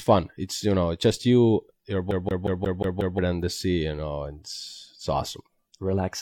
fun. It's you know just you, your board, and the sea. You know, and it's, it's awesome. Relaxing.